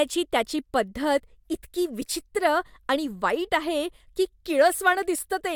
करण्याची त्याची पद्धत इतकी विचित्र आणि वाईट आहे की किळसवाणं दिसतं ते.